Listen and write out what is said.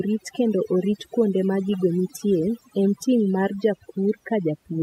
orit kendo orit kuonde ma gigo nitie, en ting' mar japur ka japur.